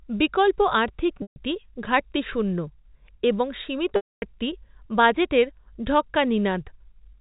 বিকল্প আর্থিক নীতি ঘাটতিশূন্য, এবং সীমিত ঘাটতি বাজেটের ঢক্কা নিনাদ